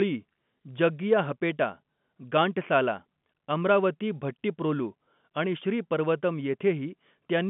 गोळी, जग्गियाहपेटा, गांटसाला, अमरावती भट्टीप्रोलु आणि श्री पर्वतम येथेही त्यांनी